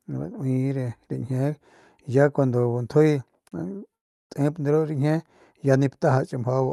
lauiye rañjin ya kuandu bu ntjuy tep de ru rañjie ya nip tajach mjau